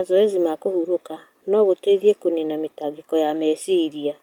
mazoezi ma kũhurũka no gũteithie kũniina mĩtangĩko ya meciria.